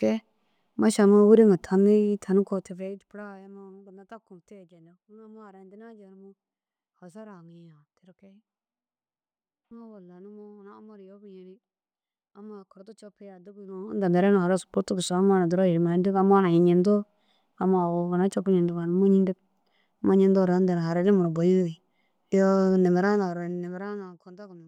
maša amma ai wuruŋa tami tani koo tike pula ai ammai unu ginnai daku te jenirig. Unu ammai harayintina jenimoo hasara haŋi a tike. Unnu gor lanimoo unna amma ru yobi yeni amma kirdi copui addi kino inta mire na halas bu tigissu amma na duro hirime tig amma hayintoo amma au ina copu ncentiga muñinto re inta na harari nima na boyinig. Iyoo nimera na kotogu numa